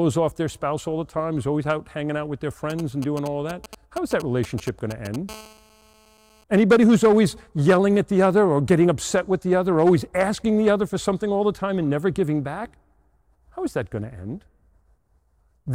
blows off their spouse all the time, is always out hanging out with their friends and doing all that, how is that relationship going to end? Anybody who's always yelling at the other or getting upset with the other, or always asking the other for something all the time and never giving back, how is that going to end?